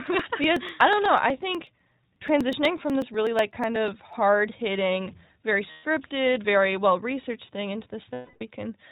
because I don't know, I think transitioning from this really like kind of hard hitting, very scripted, very well researched thing into this thing can